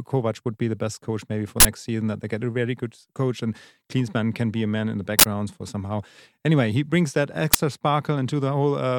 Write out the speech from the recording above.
Kovac would be the best coach maybe for next season. That they get a very good coach, and Klinsmann can be a man in the background for somehow. Anyway, he brings that extra sparkle into the whole uh,